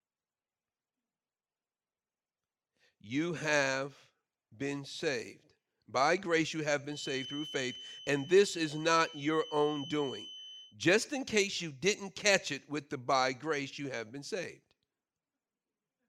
you have been saved. By grace, you have been saved through faith, and this is not your own doing. Just in case you didn't catch it with the by grace, you have been saved.